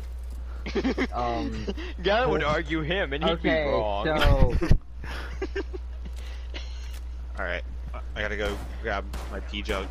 um, Gunna would argue him, and he'd okay, be wrong. So... All right, I gotta go grab my pee jug.